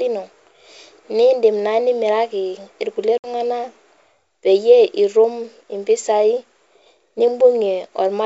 lino nindim nimiraki irkulie tunganak peyie itum mpisai nimbungie ormarei